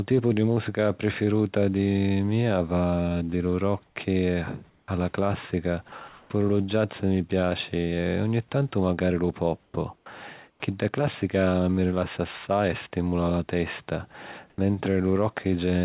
tipu di mùsica prifiruta di mia va di lu rockky a la clàssica. Puru lu jazz mi piaci e ogni tantu macari lu pop. Chidda clàssica mi rilassa assai e stìmula la testa, mentri lu rockky